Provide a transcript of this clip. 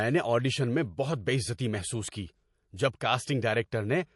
میں نے آڈیشن میں بہت بے عزتی محسوس کی جب کاسٹنگ ڈائریکٹر نے